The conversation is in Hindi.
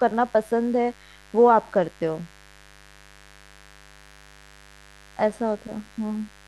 करना पसंद है वो आप करते हो ऐसा होता है हम्म